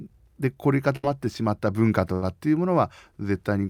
で凝り固まってしまった文化とかっていうものは絶対に